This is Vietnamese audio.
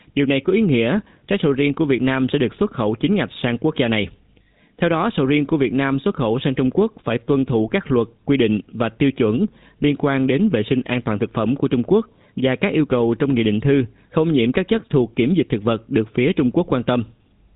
Điều này có ý nghĩa trái sầu riêng của Việt Nam sẽ được xuất khẩu chính ngạch sang quốc gia này. Theo đó, sầu riêng của Việt Nam xuất khẩu sang Trung Quốc phải tuân thủ các luật, quy định và tiêu chuẩn liên quan đến vệ sinh an toàn thực phẩm của Trung Quốc và các yêu cầu trong nghị định thư không nhiễm các chất thuộc kiểm dịch thực vật được phía Trung Quốc quan tâm.